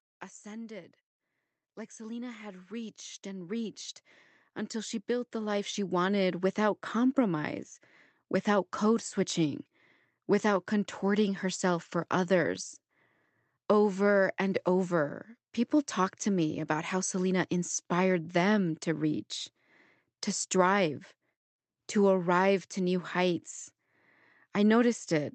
ascended, like Selena had reached and reached until she built the life she wanted without compromise, without code switching, without contorting herself for others. Over and over, people talk to me about how Selena inspired them to reach, to strive, to arrive to new heights I noticed it,